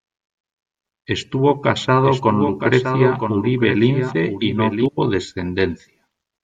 Estuvo casado con Lucrecia Uribe Lince y no tuvo descendencia.